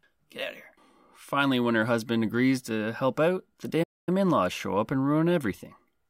Get out of here. Finally, when her husband agrees to help out, the damn in laws show up and ruin everything.